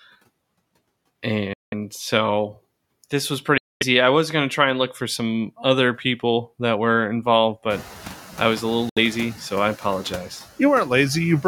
and so this was pretty easy. I was going to try and look for some other people that were involved, but I was a little lazy, so I apologize. You weren't lazy, you